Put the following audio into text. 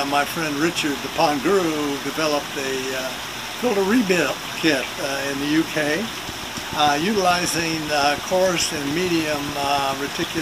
my friend Richard the Pond Guru developed a uh, filter rebuild kit uh, in the UK, uh, utilizing uh, coarse and medium reticulated